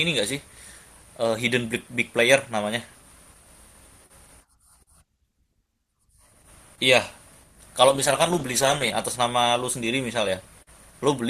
ini gak sih Eh, hidden big, big player namanya iya kalau misalkan lu beli saham nih atas nama lu sendiri misal ya lu beli